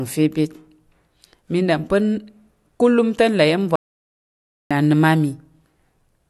ng fyé byət. Mə dom pa kulum tə ngla iyəm va inan nəm amə.